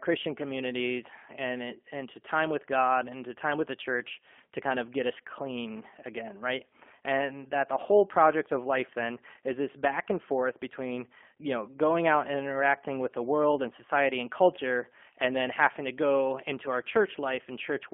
Christian communities and into time with God and to time with the church to kind of get us clean again, right? And that the whole project of life then is this back and forth between, you know, going out and interacting with the world and society and culture and then having to go into our church life and church